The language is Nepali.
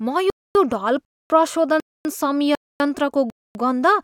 म यो ढल प्रशोधन संयन्त्रको गन्ध